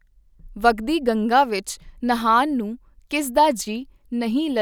ਵਗਦੀ ਗੰਗਾ ਵਿਚ ਨਹਾਣ ਨੂੰ ਕਿਸ ਦਾ ਜੀ ਨਹੀਂ